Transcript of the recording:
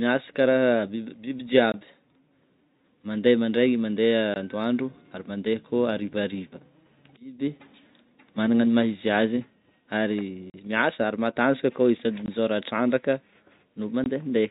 miasa karaha biby jiaby mandé mandregny, mandeha atoandro ary mandeha koa arivariva, biby managna ny maha izy azy ary miasa matanjaka koa izy mijora trandraka no mandehandeha.